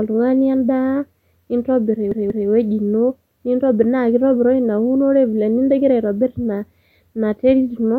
oltung'ani endaa nintobirr ewueji ino nintobirr naa kitopiroi ina unore vile eningira aitobirr ina inaterit ino